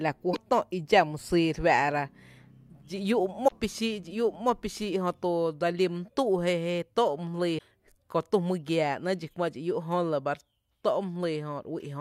La kú tö i dxá mý sýý re fáá’ ra dxi iú’ mý píí’ xíí’ dxi iú’ mý ‘mó píí’ xíí’, jötu dse lí mý túú’ jé tóó’ mý jlíí köö tü jmý giáá ‘néé’ dxí iú’ jö lɇ bá re tó’ mý jlýý Jö re uï’